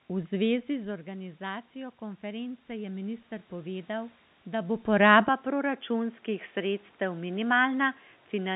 V zvezi z organizacijo konference je minister povedal, da bo poraba proračunskih sredstev minimalna,